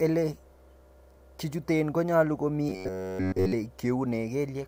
ele kichuten konyolu komii ele kiunen kelyek.